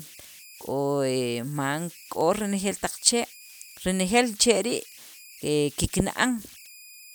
k'o he ma'nk, k'o renejeel taq chee', renejeel chee' rii' he kikna'an,